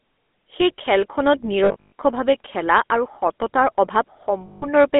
সেই খেলখনত নিৰপেক্ষভাৱে খেলা আৰু সততাৰ অভাৱ সম্পূৰ্ণৰূপে